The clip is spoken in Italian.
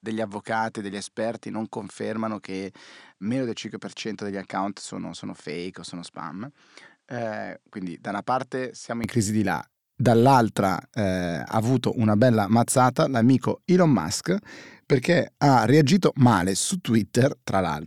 degli avvocati, degli esperti non confermano che meno del 5% degli account sono, sono fake o sono spam. Eh, quindi da una parte siamo in crisi di là, dall'altra eh, ha avuto una bella mazzata l'amico Elon Musk perché ha reagito male su Twitter, tra l'altro,